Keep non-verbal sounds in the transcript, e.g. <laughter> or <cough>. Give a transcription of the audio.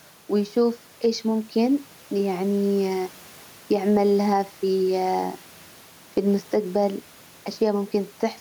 ويشوف إيش ممكن يعني <hesitation> يعملها في <hesitation> في المستجبل أشياء ممكن